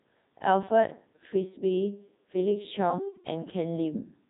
Alfred Frisby Felix Cheong and Ken Lim